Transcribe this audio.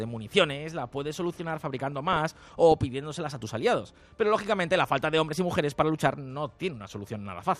de municiones la puedes solucionar fabricando más o pidiéndoselas a tus aliados, pero lógicamente la falta de hombres y mujeres para luchar no tiene una solución nada fácil.